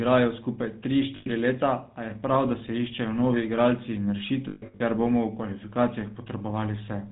igrajo skupaj tri, štiri leta, a je prav, da se iščejo novi igralci in rešitve, ker bomo v kvalifikacijah potrebovali vse.